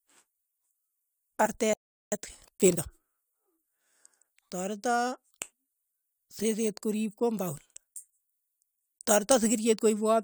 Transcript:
artet pendo, tareto seseet koriip kompaund, toreto sikiriet koipwa